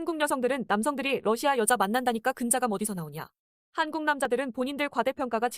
한국 여성들은 남성들이 러시아 여자 만난다니까 근자감 어디서 나오냐. 한국 남자들은 본인들 과대평가가